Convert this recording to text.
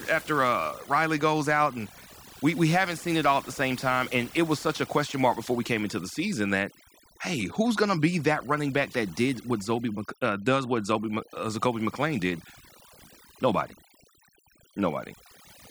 after uh, Riley goes out, and we we haven't seen it all at the same time. And it was such a question mark before we came into the season that hey, who's going to be that running back that did what Zobie, uh, does what Zobi uh, Zakoby McClain did? Nobody. Nobody.